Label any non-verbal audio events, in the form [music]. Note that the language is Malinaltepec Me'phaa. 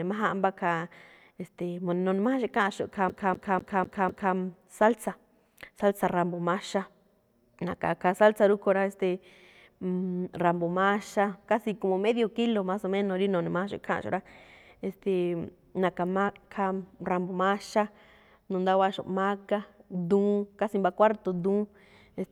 májáanꞌ mbá khaa, e̱ste̱e̱, [unintelligible] no̱ne̱májánxo̱ꞌ ikháanꞌxo̱ꞌ khaa mb salsa, salsa ra̱mbo̱ maxa. Na̱ka̱ khaa salsa rúꞌkhue̱n rá. E̱ste̱e̱, mm ra̱mbo̱ maxa, casi como medio kilo más o menos rí no̱ne̱májánxo̱ꞌ kháanꞌxo̱ꞌ rá. E̱ste̱e̱, na̱ka̱ máꞌ khaa ra̱mbo̱ maxa, nu̱ndáwáaꞌxo̱ꞌ mágá, duun, casi mbá cuarto duun.